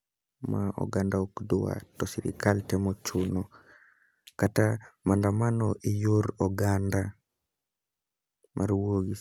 ma oganda ok dwa to sirikal temo chuno. kata maandamano e yor oganda mar wuoyo gi